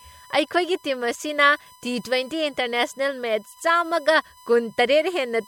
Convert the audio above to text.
ꯑꯩꯈꯣꯏꯒꯤ ꯇꯤꯝ ꯑꯁꯤꯅ T twenty international match ꯆꯥꯝꯃꯒ ꯀꯨꯟꯇꯔꯦꯠ ꯍꯦꯟꯅ